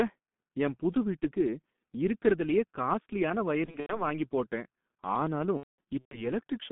என் புது வீட்டுக்கு இருக்குறதுலயே காஸ்ட்லியான வயரிங்க தான் வாங்கிப் போட்டேன், ஆனாலும் இப்ப எலெக்ட்ரிக்